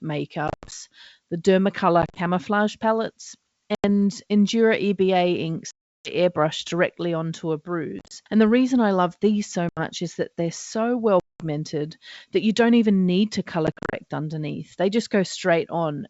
makeups, the Dermacolor camouflage palettes and Endura EBA inks airbrush directly onto a bruise. And the reason I love these so much is that they're so well pigmented that you don't even need to color correct underneath. They just go straight on